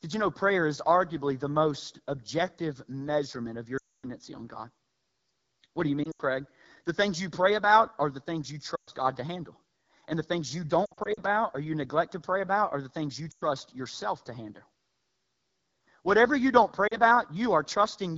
Did you know prayer is arguably the most objective measurement of your dependency on God? What do you mean, Craig? The things you pray about are the things you trust God to handle. And the things you don't pray about or you neglect to pray about are the things you trust yourself to handle. Whatever you don't pray about, you are trusting